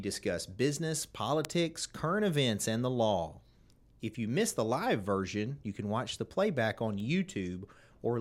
discuss business, politics, current events, and the law. If you miss the live version, you can watch the playback on YouTube or